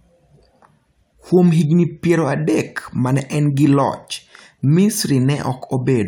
Kuom higini piero adek ma ne en gi loch, Misri ne ok obedo